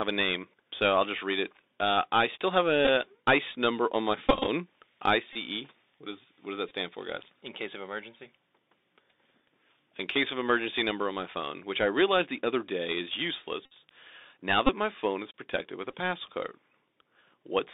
have a name, so I'll just read it. Uh, I still have a ice number on my phone. I C E what is what does that stand for, guys? In case of emergency. In case of emergency number on my phone, which I realized the other day is useless now that my phone is protected with a passcode. What's